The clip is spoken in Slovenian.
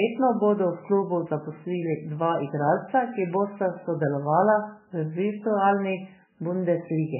bodo v klubu zaposlili dva igralca, ki bosta sodelovala v virtualni bundesligi.